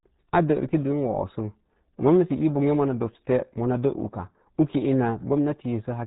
a dəriki dən wooso gomnati ii bonge muna dobs te mo na də uka. uki ina gomnati esso